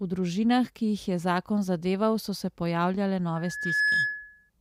V družinah, ki jih je zakon zadeval, so se pojavljale nove stiske.